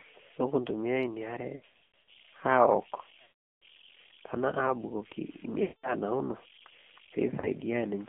nukuntumia inia aree awok tanaa abukokii inia nauno peisaidia ninchee